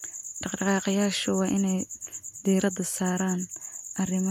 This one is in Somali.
Dhaqdhaqaaqayaashu waa inay diiradda saaraan arrimaha